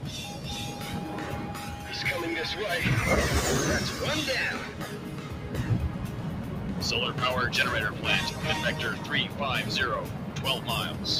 solar power generator plant at vector 350, 12 miles.